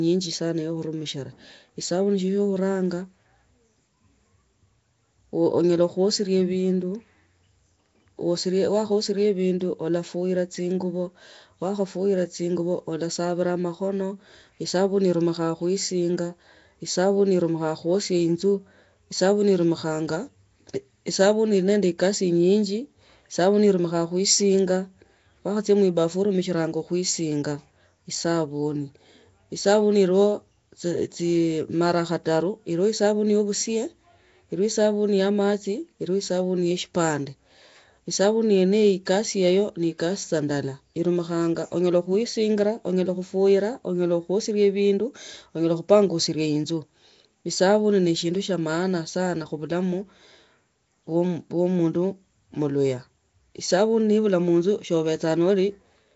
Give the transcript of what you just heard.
inyinge ya khunimichila esabuni shindu shia khuranga onyala khuosilia bindu oselie wakhaoselia bindu olafu yira chingabo wakhafuila chingubo olasabila makhono esabuni irumikhanga khaisanga esabuni inumikhanga khuosya inzu esabuni irumikhanga khuisinga. Wakhachia muibafu urumishalanga khuisinga esabuni, esabuni hii mara khataru che esabuni ya obusie, ibe esabuni ya amachi ebe esabuni ya eshipande esabuni yene yo kazi yeyo kasi ndala enimikhanga onyala khaisinga onyala khufuila onyala khuaselia bindu onyala khupangusulia inzu. Esabuni ne eshindu shia maana esabuni ni